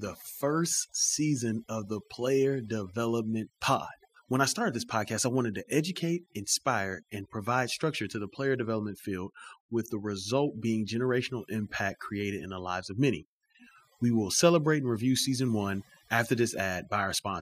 the first season of the Player Development Pod. When I started this podcast, I wanted to educate, inspire, and provide structure to the player development field, with the result being generational impact created in the lives of many. We will celebrate and review season one after this ad by our